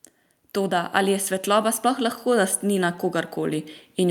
Toda, ali je svetloba sploh lahko lastnina kogarkoli in jo je